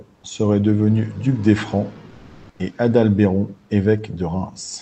serait devenu duc des Francs et Adalbéron évêque de Reims.